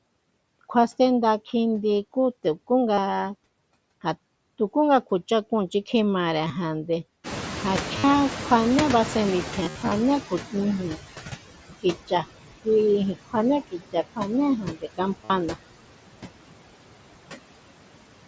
kjuastenda kjindi kú te kú nga ja tukú nga kjua chakunchi kjimare jande ja kjia kjuané basen nitjen kjuané ku ijin kicha kui kjuané kicha kjuanéjande kampana